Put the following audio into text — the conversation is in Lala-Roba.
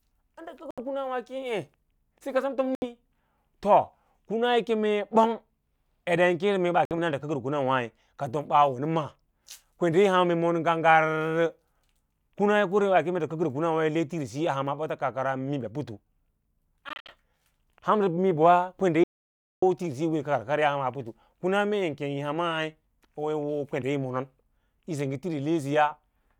ən ndə kəkro kunawa’ kěě ěě si ka tomtomii to kuma yi keme ɓong eɗa yin keẽsə mei ndə kəkro kunsavana ka tom ɓaa nə ma, kwende yi men yi ham gagarrə kuma yi kurasa ɓaa kem ndə kə k ro kunawâwâ yi tirsiyi ka kar aham mib a putu, as hansə mib wa kwende yi tirsiyi karkar ya hamaa putu, kuma men kem ki yi hamar wo yi hoo kwende yo monon yi sengga tir yi lesəya,